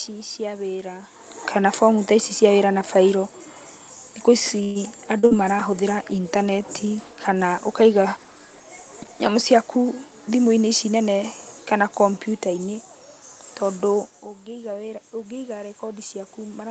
ici cia wĩra, kana bomu ta ici cia wĩra na bairũ, thikũ ici andũ marahũthĩra intaneti kana ũkaiga nyamũ ciaku thimũ ici nene, kana kombiuta-inĩ, tondũ ũngĩiga wĩra ũngĩiga rekondi ciaku